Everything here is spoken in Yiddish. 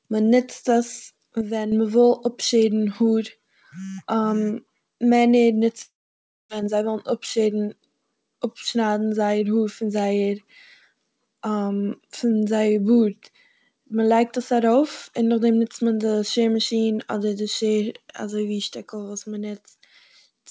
מ'נוצט עס ווען מ'וויל אפשערן האר. מענער נוצן ווען זיי ווילן אפשערן- אפשניידן זייער האר פון זייער- פון זייער בארד. מ'לייגט עס ארויף און נאכדעם נוצט מען די שער מאשין אדער די שער אזויווי שטיקל וואס מ'נוצט צו